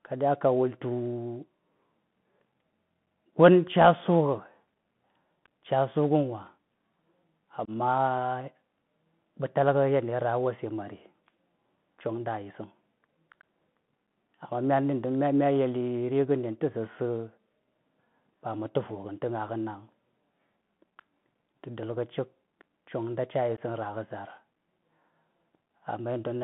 ka ɗya ka wultu gon ca su ngə casu ngən wa ammma yanayi ɓital ngən yanayi ya wos yi mari choŋ ta a yi sən don myan mya yeli vi ngənen tə ngaa nga naŋ nə dur ngə cik choŋ ngən ca yi səŋ ɗan ra ngə zaar